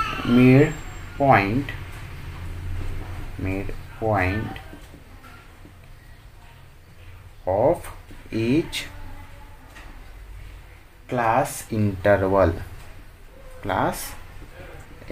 midpoint midpoint of each class interval class